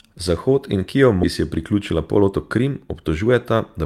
Zahod in Kijev ki si je priključila polotok Krim, obtožujeta, da